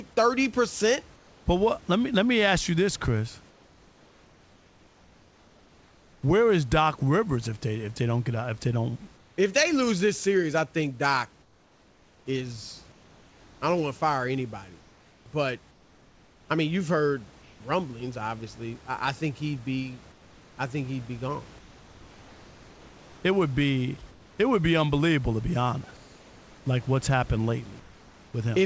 30%, but what let me let me ask you this, Chris. Where is Doc Rivers if they if they don't get out if they don't If they lose this series, I think Doc is I don't want to fire anybody, but I mean you've heard rumblings, obviously. I, I think he'd be I think he'd be gone. It would be it would be unbelievable to be honest. Like what's happened lately with him. If